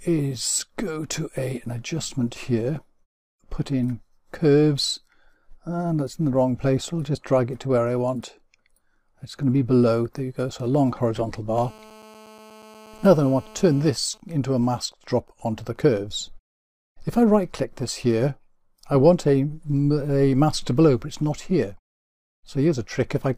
is go to a, an adjustment here put in curves and that's in the wrong place so I'll just drag it to where I want it's going to be below there you go so a long horizontal bar now then I want to turn this into a mask drop onto the curves if I right click this here I want a, a mask to below but it's not here so here's a trick if I